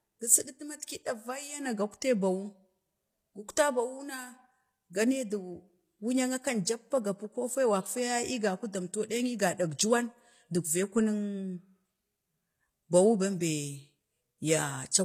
gi sidi tumatki ɗivaiya na gaktai bawu, gukta bawuna, gane du wuyan akan jabpa gapi ko fe wakfe əəii waku damte ɗeni ga ɗak juwan duk ve kunak bawu ban be yaa